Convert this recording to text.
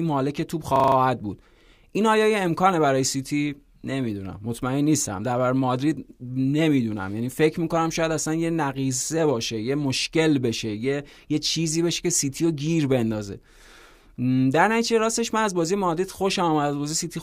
مالک توپ خواهد بود این آیا امکان برای سیتی نمیدونم مطمئن نیستم در بر مادرید نمیدونم یعنی فکر میکنم شاید اصلا یه نقیصه باشه یه مشکل بشه یه, یه چیزی بشه که سیتی رو گیر بندازه در نتیجه راستش من از بازی مادرید خوشم آمد از بازی سیتی